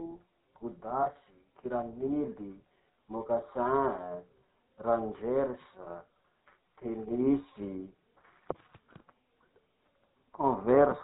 godasy, kiranily, moccassin, rangers, tennis, converse.